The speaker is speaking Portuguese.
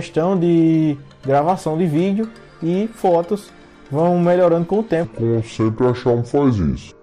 questão de gravação de vídeo e fotos vão melhorando com o tempo, como sempre a Xiaomi faz isso.